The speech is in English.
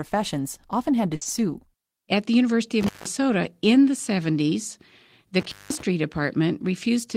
professions often had to sue. At the University of Minnesota in the 70s, the chemistry department refused to